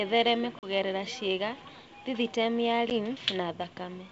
ĩthereme kũgerera ciĩga, thithitemu ya lymph na thakame.